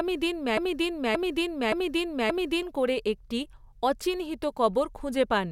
দিন করে একটি অচিহ্নিত কবর খুঁজে পান।